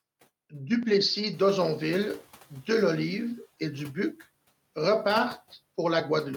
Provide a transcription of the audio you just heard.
Duplessis d'Ossonville, de l'Olive, et du Buc repartent pour la Guadeloupe.